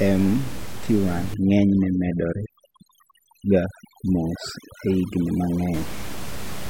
CMT1 ng'enyne medore ga mos e higni mang'eny